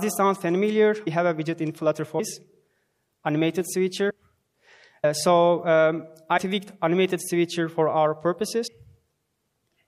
this sound familiar? have a widget in Flutter for this, animated switcher. Uh, so um, I tweaked animated switcher for our purposes.